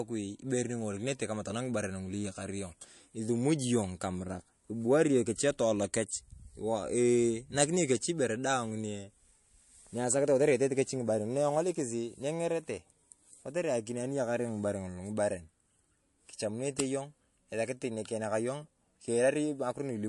kui arai ibere ni ing’olikinete kamaa tokona ng’ibaren eyakar yong, isumuji yong ng’ikamurak, ibuwari yong kechi etoolo kech, eeh inakini yong kechi ibere daang ni esakete kotere itete kechi ng’ibaren. Ani eng’olikis nyeng’erete kotere akinee, eyakar yong ng’ibaren ng’ulu ng’abaren, kichamunete yong, esakete teni ekiyan kayong, kiirario ng’akiro na